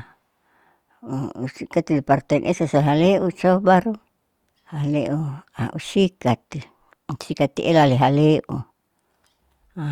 au usikati loi parten esa haleu sou baru haleu au sikati am sikati haleu